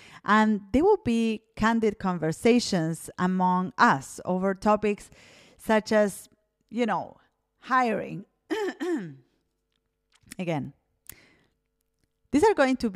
and they will be candid conversations among us over topics such as you know hiring again these are going to be